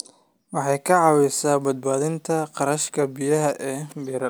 Waxay ka caawisaa badbaadinta kharashka biyaha ee